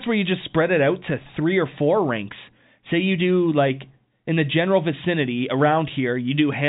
where you just spread it out to three or four ranks. Say you do like in the general vicinity around here, you do